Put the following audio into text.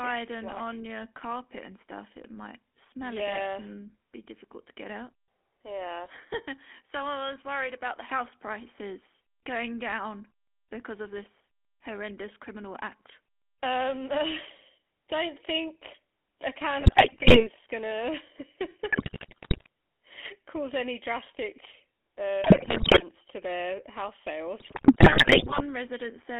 and like... on your carpet and stuff, it might smell yeah. a bit and be difficult to get out. Yeah. Someone was worried about the house prices going down because of this horrendous criminal act. Um, don't think a can of baked beans is going to cause any drastic uh, hindrance to their house sales. Apparently, one resident said,